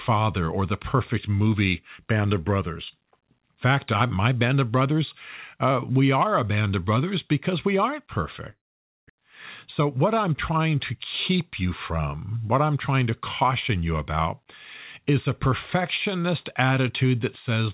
father or the perfect movie band of brothers. In fact, I, my band of brothers, uh, we are a band of brothers because we aren't perfect. So, what I'm trying to keep you from, what I'm trying to caution you about, is a perfectionist attitude that says